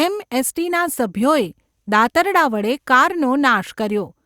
એમએસટીના સભ્યોએ દાતરડાં વડે કારનો નાશ કર્યો,